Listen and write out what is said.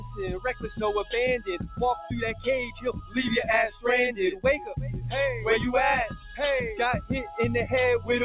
reckless, no abandon. Walk through that cage, he'll leave your ass stranded. Wake up, hey, where you at? Hey, got hit in the head with